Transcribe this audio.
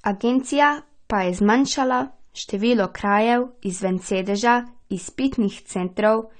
Agencija pa je zmanjšala število krajev izven sedeža izpitnih centrov,